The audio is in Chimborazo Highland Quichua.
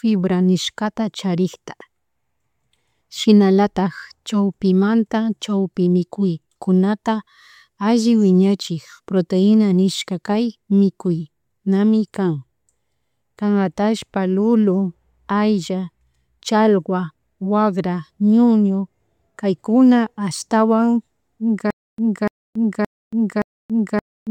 fibra nishkata charikta shinalatak chaypimanta chaypi mikuykuna alli wiñachik proteina nishka kay mi mikuynami kan kay atashpa lulun, aylla, chalwa, wagra, ñuñu, kaykuna ashtawankari